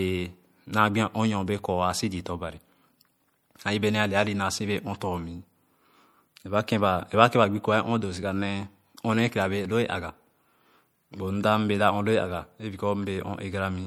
bee naa gbì a ɔ̃n norbee kor a sì tɔ̃ Banì taah yebe nee ale anì naasì ɔ̃n tor-mìì ɛrɛ ba kèn ba gbo kèn ba ẽẽ ɔ̃n doo sìga nee ba ɔ̃n nee kere abee lo e aga but mda mbee dap ɔ̃n loo aga e because m bee ɔ̃n egara mìì.